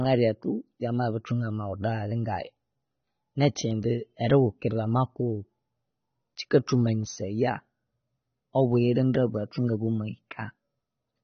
ryethu erihanga ryethu ryamabithunga amawuda awalingayu. Nekyindi erihulikirira amakuru kyikathumanyisaya obuyilinde bwethu ngabwamahikahi